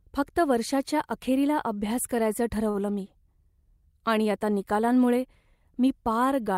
फक्त वर्षाच्या अखेरीला अभ्यास करायचं ठरवलं मी आणि आता निकालांमुळे मी पार